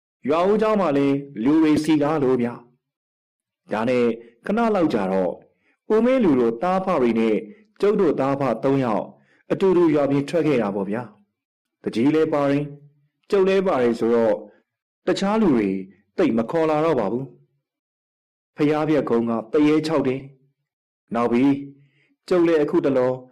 ရွာဦးเจ้าမှာလည်းလူတွေစီကားလို့ဗျာဒါနဲ့ခဏလောက်ကြာတော့ဦးမင်းလူတို့တားဖတွေနဲ့ကျုပ်တို့တားဖ၃ယောက်အတူတူရွာပြင်ထွက်ခဲ့တာပေါ့ဗျာတကြီးလဲပါရင် ကျုပ်လဲပါရင်ဆိုတော့တခြားလူတွေတိတ်မခေါ်လာတော့ပါဘူးဖျားပြက်ကုန်းကတရေ၆တင်းနောက်ပြီးကျုပ်လည်းအခုတလော